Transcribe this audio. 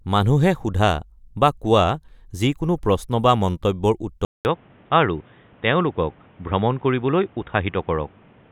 মানুহে সোধা বা কোৱা যিকোনো প্ৰশ্ন বা মন্তব্যৰ উত্তৰ দিয়ক আৰু তেওঁলোকক ভ্ৰমণ কৰিবলৈ উৎসাহিত কৰক।